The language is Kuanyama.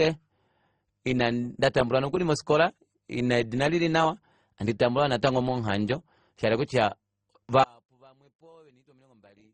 aashike ndatambulwa nokuli mofikola ina edina lili nawa handi tambulwa yoo natango momuhando shahala kutya vahapu vamwepo vena oitwa omilongo mbali